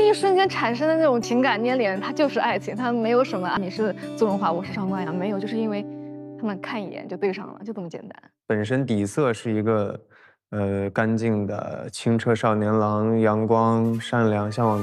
一瞬间产生的那种情感粘连，它就是爱情，它没有什么啊，你是邹荣华，我是上官雅，没有，就是因为他们看一眼就对上了，就这么简单。本身底色是一个。呃，干净的清澈少年郎，阳光、善良、向往